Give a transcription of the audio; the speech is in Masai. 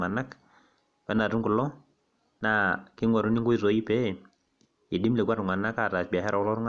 tung'anak wee natum kulo naa keing'oruni inkoitoi pee idim lekwa tung'anak ataas biashara ookulo